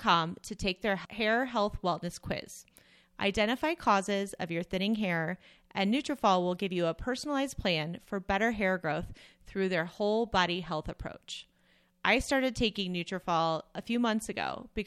to take their hair health wellness quiz. Identify causes of your thinning hair, and Nutrafol will give you a personalized plan for better hair growth through their whole body health approach. I started taking Nutrafol a few months ago because